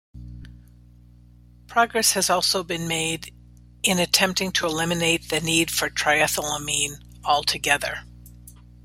Progress has also been made in attempting to eliminate the need for triethylamine altogether.